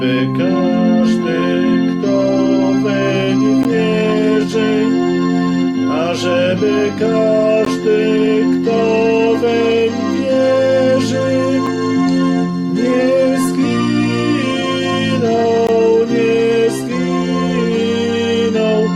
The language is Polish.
każdy, kto weń wierzy, ażeby każdy, kto